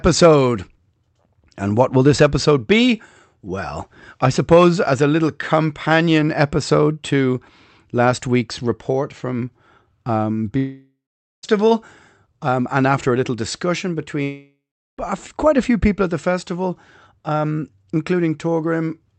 episode. And what will this episode be? Well, I suppose as a little companion episode to last week's report from um, Beyond Festival. Um, and after a little discussion between quite a few people at the festival, um, including Torgrim,